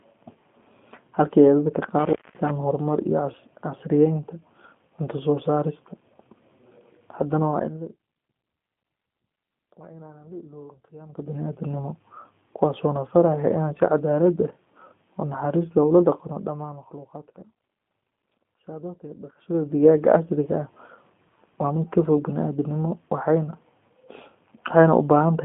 Halka ay dadka qaar horumar iyo casriyaynta cunto-soo-saarista, haddana waa in aan la iloobin qiyamka bini’aadantinimo, kuwaasoo na faraya in aan si cadaalad ah oo naxariis leh ula dhaqanno dhammaan makhluuqaadka. Sidaa darteed, dhaqashada digaagga casriga ah waa mid ka fog bini’aadamnimo waxayna u baahan